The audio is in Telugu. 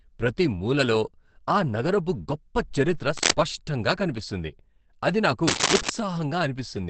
ప్రతి మూలలో ఆ నగరపు గొప్ప చరిత్ర స్పష్టంగా కనిపిస్తుంది, అది నాకు ఉత్సాహంగా అనిపిస్తుంది.